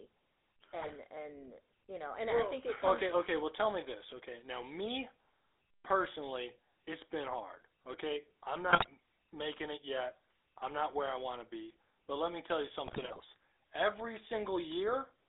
and and you know and well, i think it comes- okay okay well tell me this okay now me personally it's been hard okay i'm not making it yet i'm not where i want to be but let me tell you something else every single year